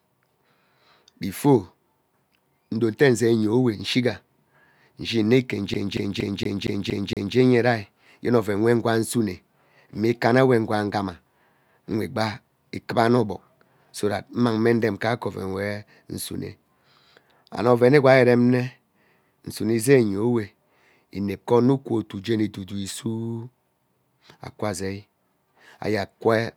before udo nte uzei uyowe ishiga nshin mme ike gee nye rai yene oven we ugwai ama ikama we ugwa ighama uwe igba ikuwa nee ogbog so that umangme nrem kae ke oren we nsume and oven we igwa ireme nsume izei nyowe inep ke ono ukwu otu jeni tuu isuo akwa zei agee kwee